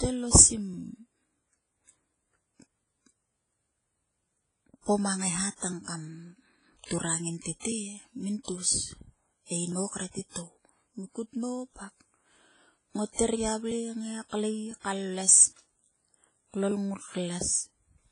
ngai lo sim kpom a ngai ha tang kam turang min tete e. Min tgus e lnou kre titou kut nop hak ngot her gia vle kngai klei ka llues. Klol ngor les